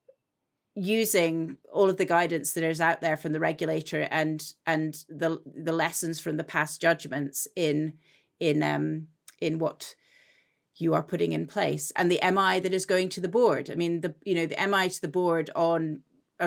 using all of the guidance that is out there from the regulator and and the the lessons from the past judgments in in um, in what you are putting in place and the MI that is going to the board. I mean, the you know the MI to the board on